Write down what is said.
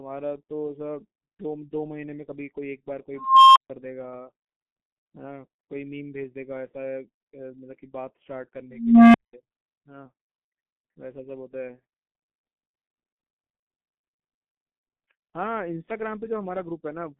हमारा तो सब दो दो महीने में कभी कोई एक बार कोई कर देगा है ना कोई मीम भेज देगा ऐसा अ, मतलब कि बात स्टार्ट करने है ना वैसा सब होता है हाँ इंस्टाग्राम पे जो हमारा ग्रुप है ना